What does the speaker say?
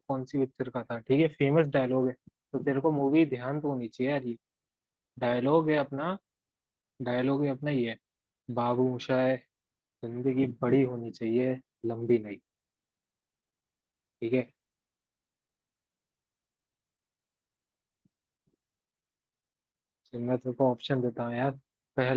कौन सी पिक्चर का था ठीक है फेमस डायलॉग है तो तेरे को मूवी ध्यान तो होनी चाहिए यार ये डायलॉग है अपना डायलॉग है अपना ये बाबू मोशाय जिंदगी बड़ी होनी चाहिए लंबी नहीं ठीक है तो मैं तेरे को ऑप्शन देता हूँ यार पहला